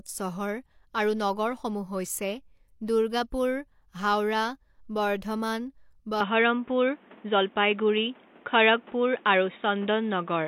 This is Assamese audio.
চহৰ আৰু নগৰসমূহ হৈছে দুৰ্গাপুৰ হাওৰা বৰ্ধমান বহৰমপুৰ জলপাইগুৰি খড়গপুৰ আৰু চন্দননগৰ।